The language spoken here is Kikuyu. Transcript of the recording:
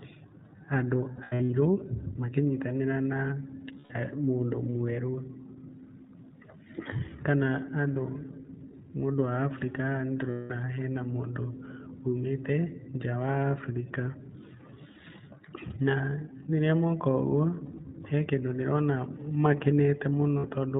andũ airũ makĩnyitanĩra na mũndũ mwerũ kana mũndũ wa Africa haha nĩ ndĩrona hena mũndũ umĩte nja wa Africa na rĩrĩa moka ũguo, he kĩndũ ndĩrona makenete mũno tondũ